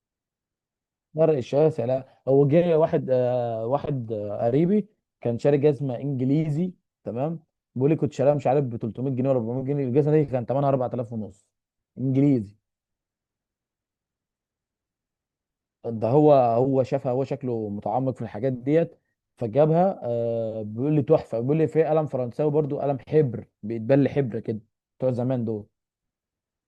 فرق شاسع لا هو جه واحد آه واحد آه قريبي كان شاري جزمه انجليزي تمام بيقول لي كنت شاريها مش عارف ب 300 جنيه ولا 400 جنيه الجزمه دي كان ثمنها 4000 ونص انجليزي ده هو هو شافها هو شكله متعمق في الحاجات ديت فجابها آه بيقول لي تحفه بيقول لي في قلم فرنساوي برضو قلم حبر بيتبل حبر كده بتوع زمان دول